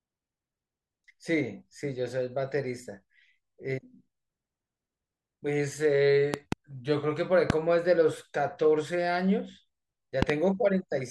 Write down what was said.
sí, sí, yo soy baterista. Eh, Pues eh, yo creo que por ahí como desde los 14 años, ya tengo cuarenta y